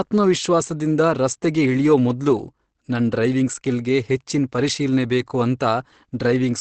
ಆತ್ಮವಿಶ್ವಾಸದಿಂದ ರಸ್ತೆಗೆ ಇಳಿಯೋ ಮೊದ್ಲು ನನ್ ಡ್ರೈವಿಂಗ್ ಸ್ಕಿಲ್ ಗೆ ಹೆಚ್ಚಿನ್ ಪರಿಶೀಲ್ನೆ ಬೇಕು ಅಂತ ಡ್ರೈವಿಂಗ್